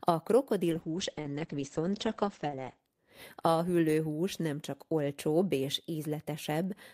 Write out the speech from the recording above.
a krokodilhús ennek viszont csak a fele. A hüllőhús nem csak olcsóbb és ízletesebb,